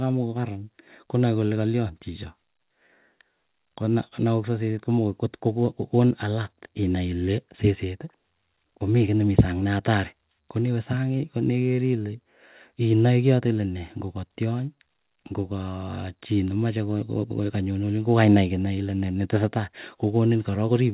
nekamogogararan konae gole galyion chichon go naoksa seset iigogonin alert onae gole mi giy ne mii sang. Ne samis, nde we sang inane gole nee notog mii sang ngo ga tiony anan go chii nogomeche koleganyone olin kokainai kiy neai ile nee nenetesetai kogonin korok koripe